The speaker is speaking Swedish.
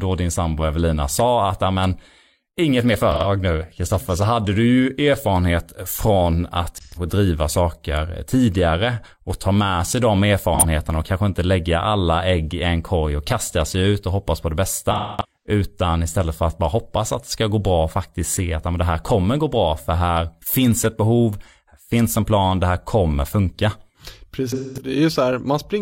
då din sambo Evelina sa att amen, inget mer företag nu Kristoffer. Så hade du ju erfarenhet från att kanske driva saker tidigare och ta med sig de erfarenheterna och kanske inte lägga alla ägg i en korg och kasta sig ut och hoppas på det bästa. Utan istället för att bara hoppas att det ska gå bra och faktiskt se att amen, det här kommer gå bra för här finns ett behov, finns en plan, det här kommer funka. Precis, och det är ju så här, man springer